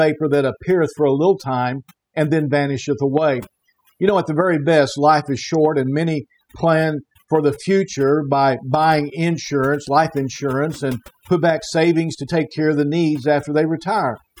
vapor that appeareth for a little time and then vanisheth away. You know, at the very best, life is short, and many plan for the future by buying insurance, life insurance, and put back savings to take care of the needs after they retire.